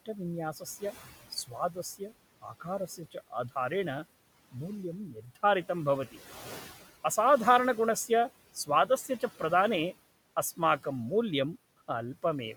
विशिष्टविन्यासस्य, स्वादस्य, आकारस्य च आधारेण मूल्यं निर्धारितं भवति। असाधारणगुणस्य, स्वादस्य च प्रदाने अस्माकं मूल्यं अल्पमेव।